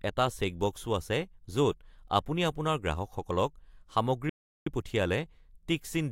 পিনে এটা চেকবক্সো আছে য'ত আপুনি আপোনাৰ গ্ৰাহকসকলক সামগ্ৰী পঠিয়ায় যদি টিক চিন